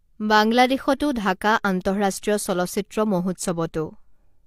বাংলাদেশতো ঢাকা আন্তঃৰাষ্ট্ৰীয় চলচ্চিত্ৰ মহোৎসৱতো